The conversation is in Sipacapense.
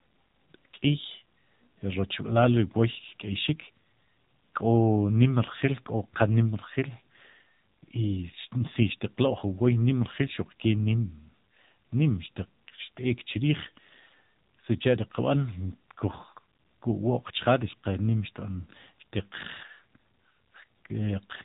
k'iy rochb'laal ri wooy kk'eyxik, k'o nimrjil k'o qa nim rjil. i si tiq loq'jun wooy nim rjil xuq kee nim xt'ekek chriij. sicha'riq b'an, kuj iwo'q chjaay rech qa nim xtiq e